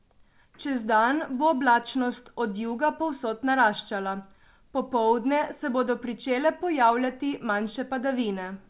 Čez dan bo oblačnost od juga povsod naraščala, popoldne se bodo pričele pojavljati manjše padavine.